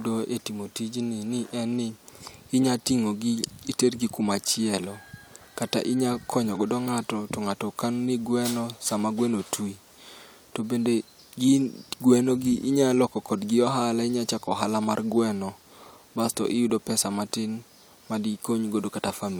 iyudo e timo tijni en ni inya ting'o gi itergi kuma chielo. Kata inya konyo godo ng'ato to ng'ato kano ni gweno sama gweno twi. To bende gin gweno gi inya loko kodgi ohala, inya loko ohala mar gweno. Basto iyudo pesa matin ma dikony godo kata